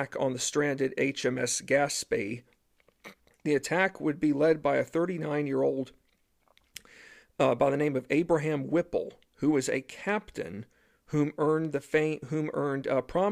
on the stranded HMS Gaspé. The attack would be led by a 39 year old uh, by the name of Abraham Whipple, who was a captain whom earned the fame, whom earned uh, prominent